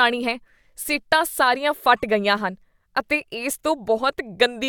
ਪੁਰਾਣੀ ਹੈ। ਸੀਟਾਂ ਸਾਰੀਆਂ ਫਟ ਗਈਆਂ ਹਨ ਅਤੇ ਇਸ ਤੋਂ ਬਹੁਤ ਗੰਦੀ